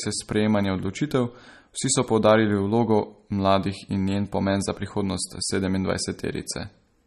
sprejemanja odločitev, vsi so poudarili vlogo mladih in njen pomen za prihodnost sedemindvajseterice.